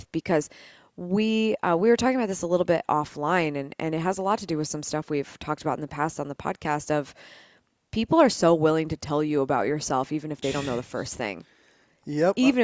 with because we uh, we were talking about this a little bit offline and and it has a lot to do with some stuff we've talked about in the past on the podcast of people are so willing to tell you about yourself even if they don't know the first thing. Yep. Even